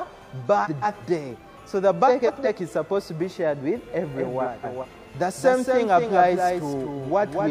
birthday. So the birthday cake is supposed to be shared with everyone. The same thing applies to what we